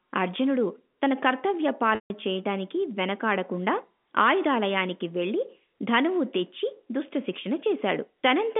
అర్జునుడు తన కర్తవ్య పాలన చేయటానికి వెనకాడకుండా ఆయుధాలయానికి వెళ్ళి ధనువు తెచ్చి దుష్టశిక్షణ చేశాడు తనంతట